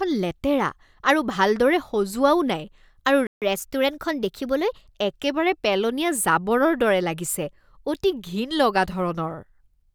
লেতেৰা আৰু ভালদৰে সজোৱাও নাই আৰু ৰেষ্টুৰেণ্টখন দেখিবলৈ একেবাৰে পেলনীয়া জাবৰৰ দৰে লাগিছে, অতি ঘিণ লগা ধৰণৰ!!